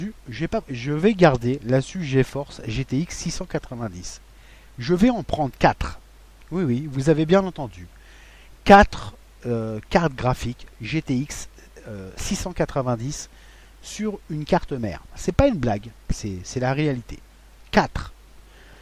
pas, je vais garder la GeForce GTX 690. Je vais en prendre 4. Oui, oui, vous avez bien entendu. 4 euh, carte graphique euh, GTX 690 sur une carte mère. C'est pas une blague, c'est la réalité. 4.